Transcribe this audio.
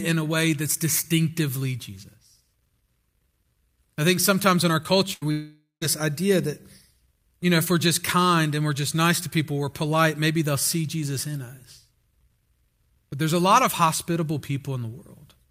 in a way that's distinctively Jesus. I think sometimes in our culture, we, this idea that, you know, if we're just kind and we're just nice to people, we're polite, maybe they'll see Jesus in us. But there's a lot of hospitable people in the world.